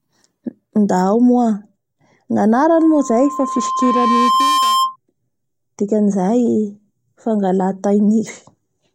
Ndao moa ny arany moa zay fa fisokira nify igny ka dikan'izay fangala tainify.